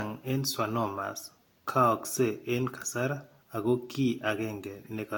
en schwannomas kayakse en kasar ak ko kiiy agenge ne